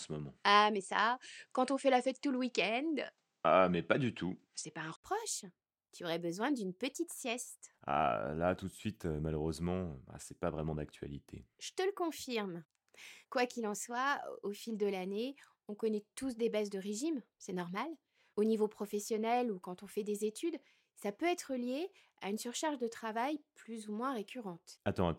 ce moment. Ah, mais ça, quand on fait la fête tout le week-end. Ah, mais pas du tout. C'est pas un reproche. Tu aurais besoin d'une petite sieste. Ah, là, tout de suite, euh, malheureusement, bah, c'est pas vraiment d'actualité. Je te le confirme. Quoi qu'il en soit, au fil de l'année, on connaît tous des baisses de régime, c'est normal. Au niveau professionnel ou quand on fait des études, ça peut être lié à une surcharge de travail plus ou moins récurrente. Attends,